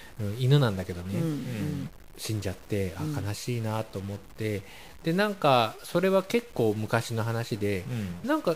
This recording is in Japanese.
うん、犬なんだけどね、うんうん、死んじゃってあ悲しいなと思って、でなんかそれは結構昔の話で、うん、なんか